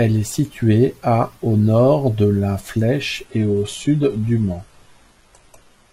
Elle est située à au nord de La Flèche et au sud du Mans.